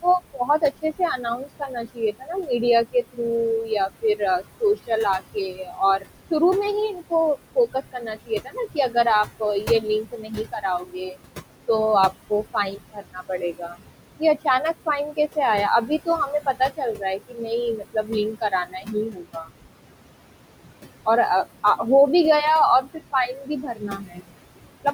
को बहुत अच्छे से अनाउंस करना चाहिए था ना मीडिया के थ्रू या फिर सोशल आके और शुरू में ही इनको फोकस करना चाहिए था ना कि अगर आप ये लिंक नहीं कराओगे तो आपको फाइन भरना पड़ेगा ये अचानक फाइन कैसे आया अभी तो हमें पता चल रहा है कि नहीं मतलब लिंक कराना ही होगा और अ- आ, हो भी गया और फिर फाइन भी भरना है हमें मतलब